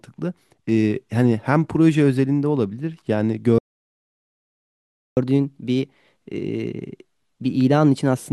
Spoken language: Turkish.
mantıklı. Ee, hani hem proje özelinde olabilir yani gördüğün bir e, bir ilan için aslında